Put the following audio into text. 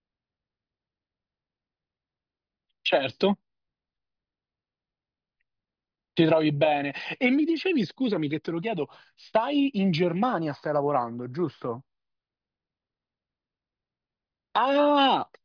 Certo. Ti trovi bene. E mi dicevi, scusami che te lo chiedo, stai in Germania, stai lavorando, giusto? Ah,